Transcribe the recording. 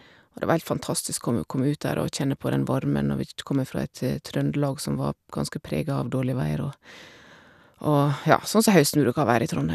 Og det var heilt fantastisk komme komme ut der og kjenne på den varmen når vi kj t kommer fra et Trøndelag som var ganske prega av dårlig vær og og, ja, sånn som høsten bruker å være i Trondheim.